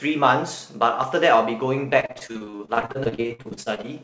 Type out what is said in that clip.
three months but after that I'll be going back to London again to study